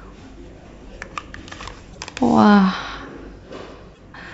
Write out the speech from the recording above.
!wah!